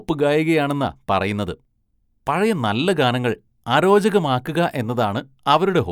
ഗായികയാണെന്നാ പറയുന്നത്, പഴയ നല്ല ഗാനങ്ങള്‍ അരോചകമാക്കുക എന്നതാണ് അവരുടെ